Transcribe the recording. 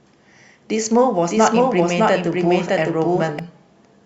this move was not implemented to boost enrolment